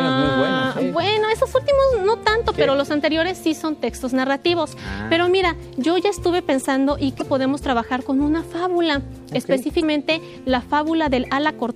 unos muy ah, buenos. ¿eh? esos últimos no tanto, pero los anteriores sí son textos narrativos. Ah. Pero mira, yo ya estuve pensando y podemos trabajar con una fábula, específicamente la fábula del ala